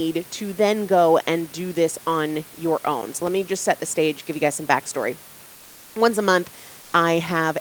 to then go and do this on your own. So, let me just set the stage, give you guys some backstory. Once a month, I have